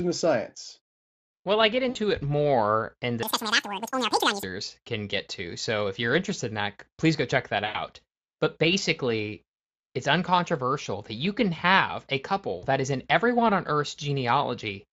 in the science? Well, I get into it more in the discussion we have afterward, which only our Patreon users can get to. So if you're interested in that, please go check that out. But basically, it's uncontroversial that you can have a couple that is in everyone on Earth's genealogy